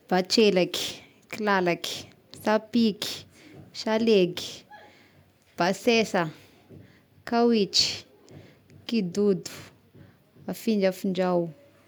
batrelaky, kilalaky, sapiky, salegy, basesa, kawitry, kidodo, afindrafindrao.